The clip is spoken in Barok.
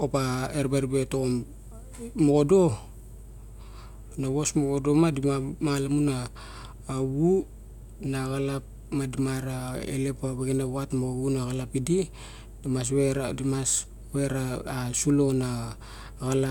opa ereberebe toxom moxodo no vos moxodoma mu malamun avu naxalap ma di mara elep avexe navat ma uxun alap idi mas vue di mas vue ra sulo na axalap